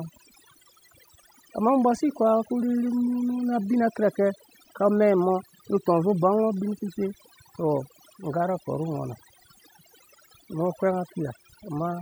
ungo ama ungo uba usi ihwaaɔ uku uriki abina akirakɛ aka amɛmo nu utɔng uzu ubango ubin ukuse tɔ ungarak u ungo nɛ ungo uhwɛng aki ha ama